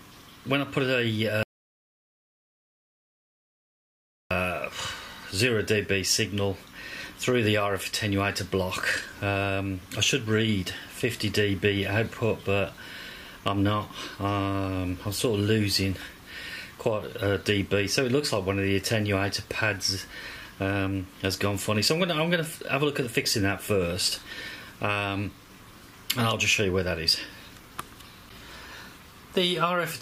when I put a uh, 0 dB signal through the RF attenuator block, um, I should read 50 dB output, but I'm not. Um, I'm sort of losing quite a dB, so it looks like one of the attenuator pads um, has gone funny. So I'm gonna I'm gonna have a look at fixing that first, um, and I'll just show you where that is. The RF